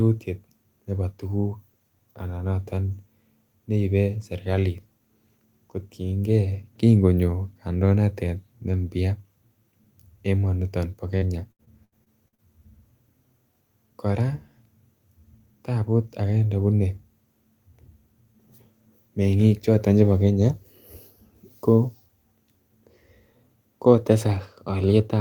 nebo tuguk anan neibe serkalit kotienge kin konyo kandoinatet noton ne impya emonito bo Kenya kora taput age nebune mengik choton chebo kenya ko kotesak alyet nebo